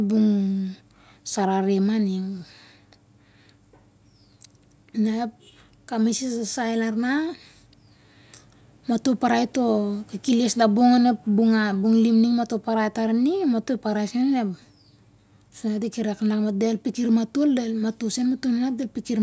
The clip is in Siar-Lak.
bung sarere ma ning, na ep kamis ki sasai larna, mato parai toh kekeles labong onep bung hat. bung lim ning mato parai tarining. mato parai sen onep, siat na diki rak del pikir matol del mato se matol inan ap del pikir